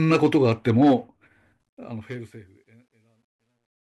なことがあっても、あの、フェールセーフ、エラ、エラにはならな